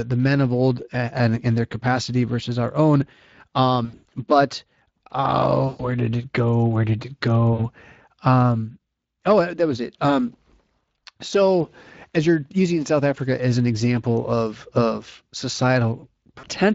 the men of old and and their capacity versus our own. Um, but oh, where did it go? Where did it go? Um, oh, that was it. Um, so as you're using South Africa as an example of of societal potential